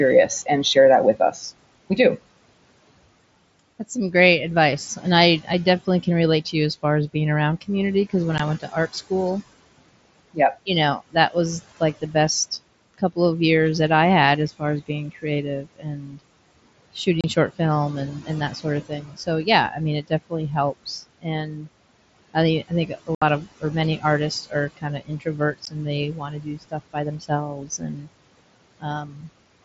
curious and share that with us. We do. That's some great advice. And I, I definitely can relate to you as far as being around community because when I went to art school, yeah, you know, that was like the best couple of years that I had as far as being creative and shooting short film and, and that sort of thing. So yeah, I mean, it definitely helps. And I think I think a lot of or many artists are kind of introverts and they want to do stuff by themselves. And um,